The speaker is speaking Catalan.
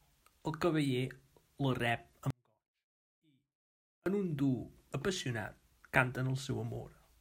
El cavaller la rep en un duo apassionat, canten el seu amor.